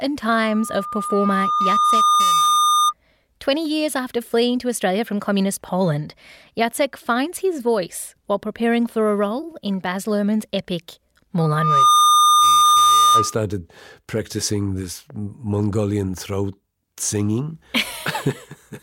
and times of performer Jacek Koman. 20 years after fleeing to Australia from communist Poland, Jacek finds his voice while preparing for a role in Baz Luhrmann's epic Moulin Rouge. In the shower, I started practicing this Mongolian throat singing.